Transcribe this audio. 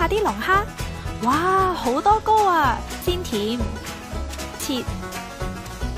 啲龙虾，哇，好多膏啊，鲜甜。切，